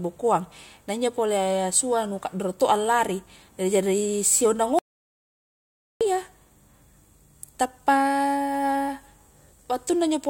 bokoang, na injo pole asua nu kaddoro to allari, jari si ondang-ondnag bahia, tappa, wattu na injo